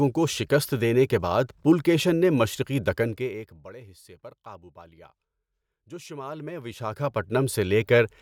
کو شکست دینے کے بعد پُلکیشن نے مشرقی دکن کے ایک بڑے حصے پر قابو پا لیا، جو شمال میں وشاکھاپٹنم سے لے کر